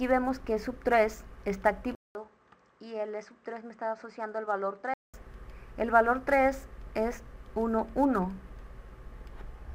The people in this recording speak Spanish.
vemos que E sub 3 está activado y el E sub 3 me está asociando el valor 3. El valor 3 es 1, 1.